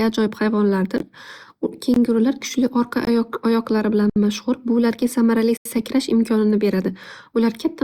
hayvonlardir. Kengrular kuchli orqa oyoqlari bilan mashhur. Bu ularga samarali sakrash imkonini beradi. Ular katta